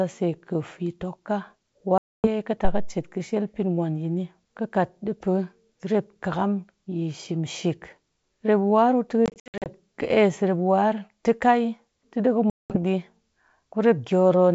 se kif yi tokka, wake kɨtap ƙɨ cet kɨ shel pinmuan yini kɨ kat ni pee ret ƙɨkam yi shimshi. Rep waar ku kɨ cet rep kɨ ess rep waar tikai tɨ ɗii kɨ ɗii kurep gioro